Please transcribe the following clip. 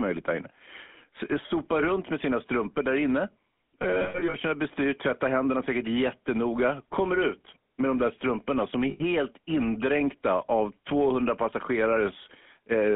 möjligt där inne. Sopar runt med sina strumpor där inne, eh, gör sina bestyr, tvättar händerna säkert jättenoga, kommer ut med de där strumporna som är helt indränkta av 200 passagerares eh,